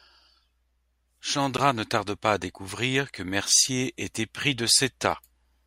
Chandra ne tarde pas à découvrir que Mercier est épris de Seetha.